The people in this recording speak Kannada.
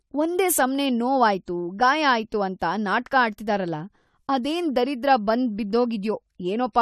ಒಂದೇ ಸಮ್ನೇ ನೋವಾಯ್ತು, ಗಾಯ ಆಯ್ತು ಅಂತ ನಾಟ್ಕ ಆಡ್ತಿದಾರಲ, ಅದೇನ್‌ ದರಿದ್ರ ಬಂದ್ಬಿದ್ದೋಗಿದ್ಯೋ ಏನೋಪ